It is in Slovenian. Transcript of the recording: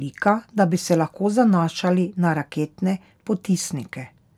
prevelika, da bi se lahko zanašali na raketne potisnike.